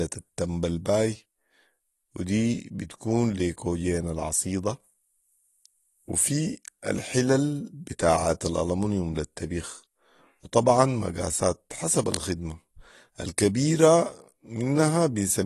التمبل باي و دي بتكون لي كوجين العصيدة و في الحلل بتاعة الالمونيم للطبيخ و طبعا مقاسات حسب الخدمة الكبيره منها بنسميها